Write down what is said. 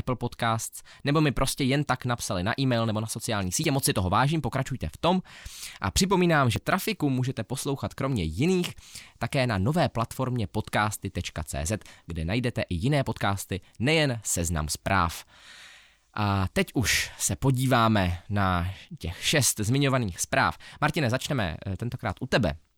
Apple Podcasts, nebo mi prostě jen tak napsali na e-mail nebo na sociální sítě. Moc si toho vážím, pokračujte v tom. A připomínám, že trafiku můžete poslouchat kromě jiných také na nové platformě podcasty.cz, kde najdete i jiné podcasty, nejen seznam zpráv. A teď už se podíváme na těch šest zmiňovaných zpráv. Martine, začneme eh, tentokrát u tebe.